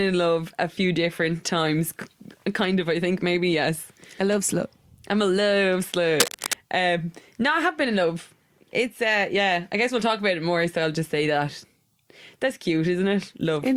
in love a few different times, kind of, I think, maybe, yes. A love slut. I'm a love slut. Um, no, I have been in love. It's, uh, yeah, I guess we'll talk about it more, so I'll just say that. That's cute, isn't it? Love. It